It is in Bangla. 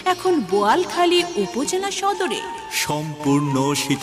এখন বোয়ালখালী উপজেলা সদরে সম্পূর্ণ